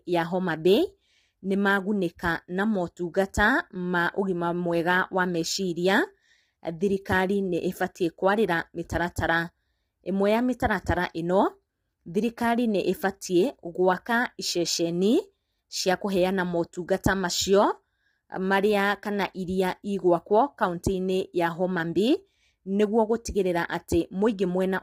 ya Homabay nĩ magunĩka na motũngata ma ũgima mwega wa mecirĩa thirikari nĩ ĩbatiĩ kwarĩra mĩtaratara, ĩmwe ya mĩtaratara ĩno thirikari nĩ ĩbatĩi gwaka ceceni cia kũheana motungata macio, marĩa kana irĩa igwakwo kauntĩ-inĩ ya Homabay, nĩgũo gũtigĩrĩra atĩ mũingĩ mwena